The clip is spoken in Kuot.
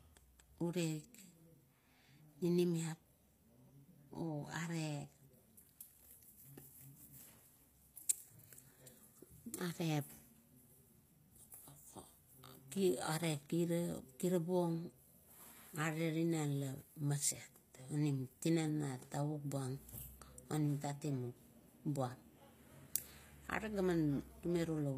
ure ninimiap oare, are, are kirabuong are rinan a maset na tavuk buoang onim un tatimup buam. Are ga meruro